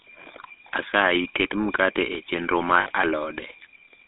asayi ket mkate e chenro mar alode